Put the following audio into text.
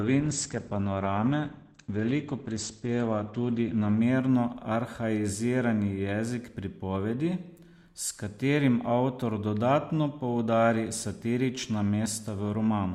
zgodovinske panorame veliko prispeva tudi namerno arhaizirani jezik pripovedi, s katerim avtor dodatno poudari satirična mesta v romanu.